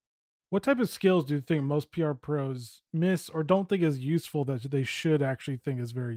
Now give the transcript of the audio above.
what type of skills do you think most PR pros miss or don't think is useful that they should actually think is very